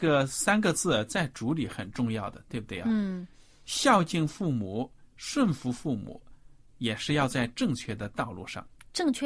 个三个字在主里很重要的，对不对啊？孝敬父母、顺服父母，也是要在正确的道路上，正确